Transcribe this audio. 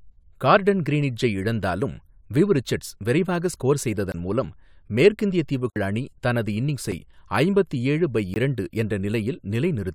Garden கிரீனிட்ஜை இழந்தாலும், Viv Richards விரைவாக ஸ்கோர் செய்ததன் மூலம் மேற்கிந்தியத் தீவுகள் அணி தனது இன்னிங்ஸை ஐம்பத்து ஏழு பை இரண்டு என்ற நிலையில் நிலைநிறுத்தியது.